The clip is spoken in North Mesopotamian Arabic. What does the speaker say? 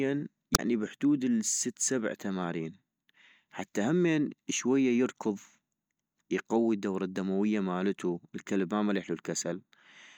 ، يعني بحدود الست سبع تمارين، حتى همين شوية يركض يقوي الدورة الدموية مالتو ، الكلب ما مليحلو الكسل،